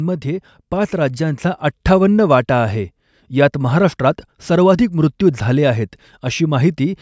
पाच राज्यांचा अठ्ठावन्न वाटा आहे, यात महाराष्ट्रात सर्वाधिक मृत्यू झाले आहेत, अशी माहिती